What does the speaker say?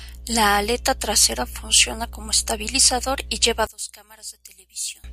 La aleta trasera funciona como estabilizador y lleva dos cámaras de televisión.